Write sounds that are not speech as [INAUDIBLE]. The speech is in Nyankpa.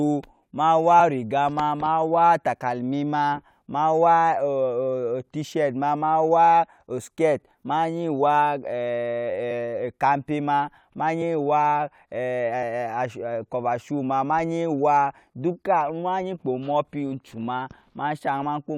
ma wak origa ma wak atakalami ma ma wak atishɛt ma ma wak oskɛt ma yɛ wak ekampɛ [HESITATION] ma ma yɛi wak [HESITATION] kova shoe ma yɛ wak duka ma yɛi omɔpin ogju ma